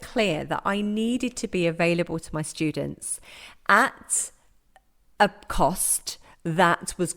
clear that i needed to be available to my students at a cost that was